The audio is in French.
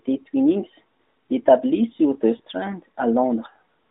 thé Twinings établie sur The Strand à Londres.